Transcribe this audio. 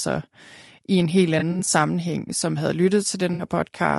altså i en helt anden sammenhæng, som havde lyttet til den podcast